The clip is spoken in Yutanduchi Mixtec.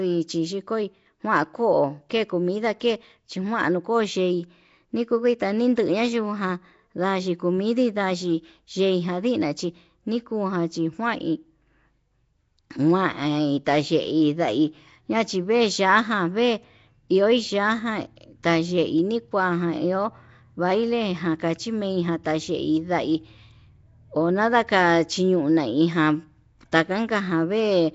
choi xhikoi njuan ko'o ke comida ke, chinjuan no koo xhei nikuku tanintaña yuu nduján nayiko midii nayai nikonina niyuya chí juan hí juan chei ndai ñachi ve'e yaján vee iho ya'á ján taveini kuján iho baile jaka chimeiján yandei nai ondanaka chonaiján takanja ka'a vee.